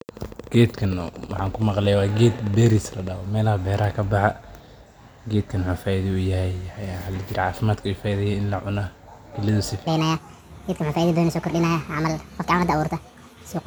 Gedkan maxan ku maqle waa geed beris ladaho maxu cafimaad u yahay faida uyahay in lacuno geedkan kiliyaha ayu sifenaya faida badan ayu sokordinaya ilmahisa ayu cunta ahan usisan karaa sas ayyey ku